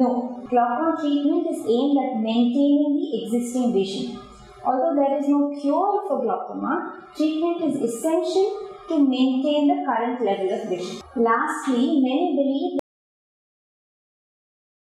No, glaucoma treatment is aimed at maintaining the existing vision. Although there is no cure for glaucoma, treatment is essential to maintain the current level of vision. Lastly, many believe